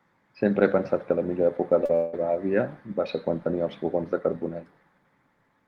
Sempre he pensat que la millor època de meva àvia va ser quan tenia els fogons de carbonet.